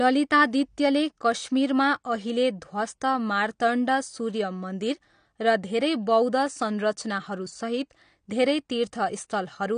ललितादित्यले कश्मीरमा अहिले ध्वस्त मार्तण्ड सूर्य मन्दिर र धेरै बौद्ध संरचनाहरूसहित धेरै तीर्थस्थलहरू